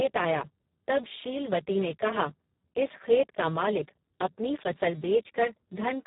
खेत आया, तब शील वती ने कहा, इस ख़ेत का मालिक, अपनी फ़सल बेचकर धन